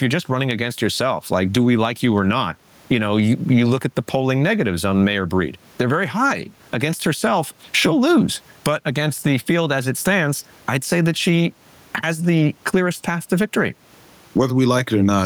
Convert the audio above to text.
you're just running against yourself, like, do we like you or not? You know, you, you look at the polling negatives on Mayor Breed, they're very high. Against herself, she'll lose. But against the field as it stands, I'd say that she has the clearest path to victory. Whether we like it or not,